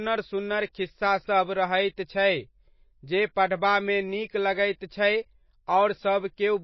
सुन्नर खिस्सासभ रहैत छै जे पढबामे नीक लगैत छै आओर सबकेओ